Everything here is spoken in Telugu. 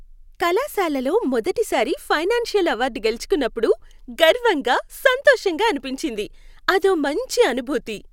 కళాశాలలో మొదటి సారి ఫైనాన్సియల్ అవార్డు గెలుచుకున్నపుడు గర్వంగా, సంతోషంగా అనిపించింది, అదో మంచి అనుభూతి.